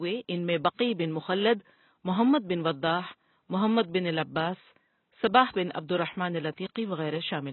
ہوئے ان میں بقی بن مخلد، محمد بن وضاح، محمد بن العباس، صباح بن عبدالرحمن العتیقی وغیرہ شامل